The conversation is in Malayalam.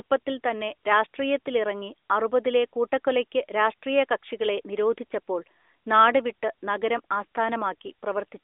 ചെറുപ്പത്തിൽത്തന്നെ രാഷ്ട്രീയത്തിലിറങ്ങി അറുപതിലെ കൂട്ടക്കൊലയ്ക്കു രാഷ്ട്രീയ കക്ഷികളെ നിരോധിച്ചപ്പോൾ നാടുവിട്ടു നഗരം ആസ്ഥാനമാക്കി പ്രവർത്തിച്ചു